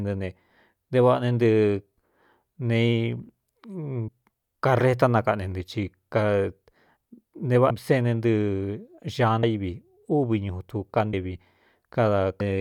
nɨ ne devaꞌa né nɨ ne i karetá nakaꞌne ntɨ í nte vaꞌasene ntɨ xaan ntaívi úvi ñutu kantévi kada kane